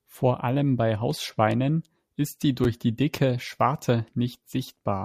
Vor allem bei Hausschweinen ist sie durch die dicke Schwarte nicht sichtbar.